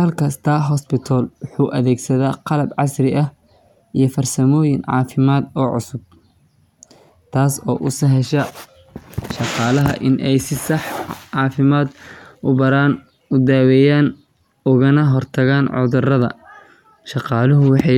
Star Hospital wuxuu adeegsadaa qalab casri ah iyo farsamooyin caafimaad oo cusub, taas oo u sahasha shaqaalaha in ay si sax ah u baaraan, u daweeyaan, ugana hortagaan cudurrada. Shaqaaluhu waxay